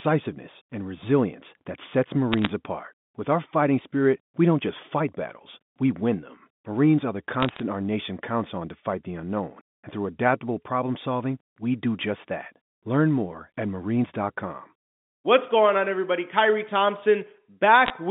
decisiveness, and resilience that sets Marines apart. With our fighting spirit, we don't just fight battles, we win them. Marines are the constant our nation counts on to fight the unknown. And through adaptable problem solving, we do just that. Learn more at marines.com. What's going on, everybody? Khari Thompson back